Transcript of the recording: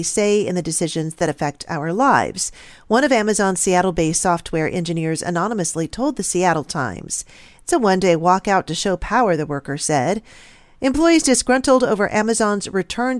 say in the decisions that affect our lives, one of Amazon's Seattle based software engineers anonymously told the Seattle Times. It's a one day walkout to show power, the worker said. Employees disgruntled over Amazon's return